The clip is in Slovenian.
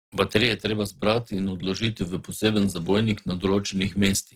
Baterije je treba zbrati in odložiti v poseben zabojnik na določenih mestih.